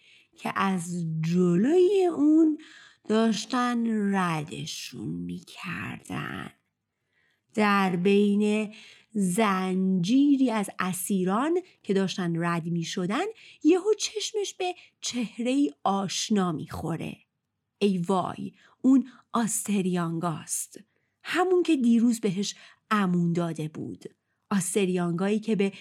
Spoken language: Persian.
که از جلوی اون داشتن ردشون میکردن. در بین زنجیری از اسیران که داشتن رد می شدن یهو چشمش به چهره آشنا میخوره. ای وای اون آستریانگاست همون که دیروز بهش امون داده بود آستریانگایی که به